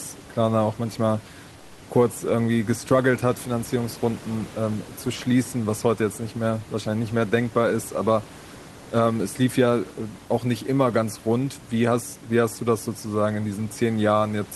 dass Klarna auch manchmal kurz irgendwie gestruggelt hat, Finanzierungsrunden ähm, zu schließen, was heute jetzt nicht mehr, wahrscheinlich nicht mehr denkbar ist, aber ähm, es lief ja äh, auch nicht immer ganz rund. Wie hast, wie hast du das sozusagen in diesen zehn Jahren jetzt